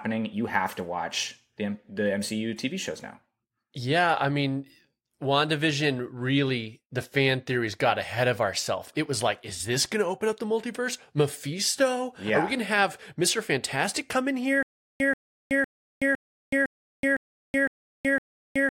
happening, you have to watch the the MCU TV shows now. Yeah, I mean, WandaVision really, the fan theories got ahead of ourselves. It was like, is this going to open up the multiverse? Mephisto? Yeah. Are we going to have Mr. Fantastic come in here?